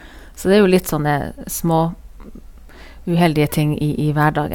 Så det er jo litt sånne småuheldige ting i i hverdagen.